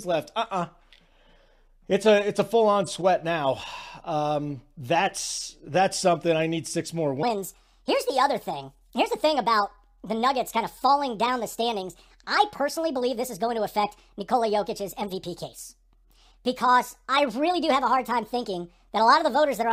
left. Uh-uh. It's a it's a full on sweat now. Um, that's that's something. I need six more wins. Here's the other thing. Here's the thing about the Nuggets kind of falling down the standings I personally believe this is going to affect Nikola Jokic's MVP case because I really do have a hard time thinking that a lot of the voters that are